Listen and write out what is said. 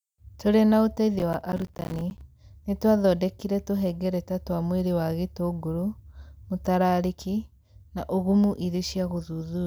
.Tũrĩ na ũteithio wa arutani, nĩ twathondekire tũhengereta twa mwĩrĩ wa gĩtũngũrũ, mũtararĩki, na ũgumu irĩ cia gũthuthuria.